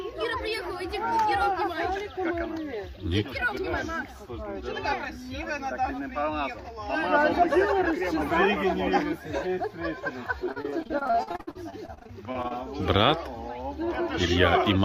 Ник. Брат, Илья и